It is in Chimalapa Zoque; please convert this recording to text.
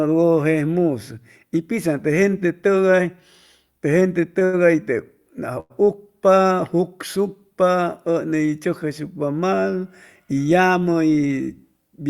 wa wuju jejmusu y pitsaan te gente tugay te gente tugay teb nas ucpa ucusucpa u ni tsucjay sucpa mal y ya